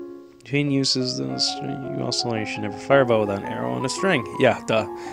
Between uses, string. you also learn you should never fireball without an arrow and a string. Yeah, duh.